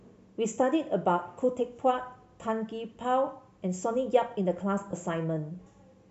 we studied about Khoo Teck Puat Tan Gee Paw and Sonny Yap in the class assignment